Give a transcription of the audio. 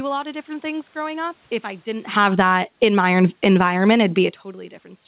a lot of different things growing up. If I didn't have that in my environment, it'd be a totally different